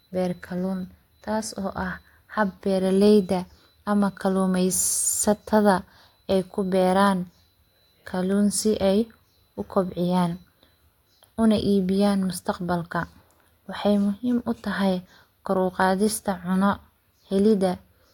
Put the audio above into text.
ber kalun tasi oo ah haab beraleyda ama kalumeysatada aay kuberan kalun, sii aay uu kobciyan una ibiyan mustacbalka waxay muhim utahay koor uqadista cuno helida